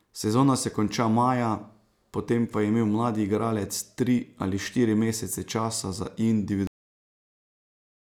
Sezona se konča maja, potem pa je imel mlad igralec tri ali štiri mesece časa za individualni